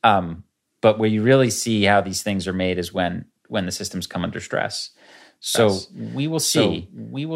Um, but where you really see how these things are made is when when the systems come under stress. So we will see.